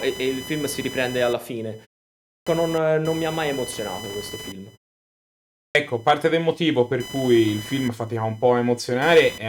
e, e il film si riprende alla fine. Però ecco, non, non, mi ha mai emozionato questo film. ecco, parte del motivo per cui il film fatica un po' a emozionare è